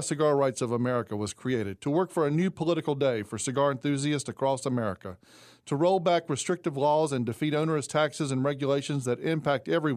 Cigar Rights of America was created to work for a new political day for cigar enthusiasts across America, to roll back restrictive laws and defeat onerous taxes and regulations that impact everyone,